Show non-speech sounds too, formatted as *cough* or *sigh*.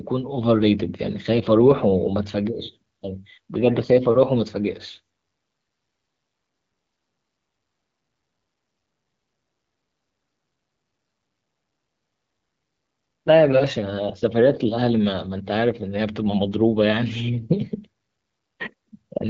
تكون اوفر ريتد يعني خايف اروح و- وما اتفاجئش يعني بجد خايف اروح وما اتفاجئش لا يا باشا سفريات الاهل ما, ما انت عارف ان هي بتبقى مضروبة يعني *laughs*